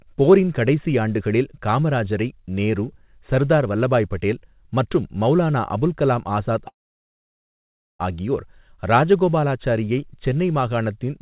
போரின் கடைசி ஆண்டுகளில், காமராஜரை நேரு, சர்தார் வல்லபாய் படேல் மற்றும் மௌலானா அபுல் கலாம் ஆசாத் ஆகியோர் ராஜகோபாலாச்சாரியை சென்னை மாகாணத்தின்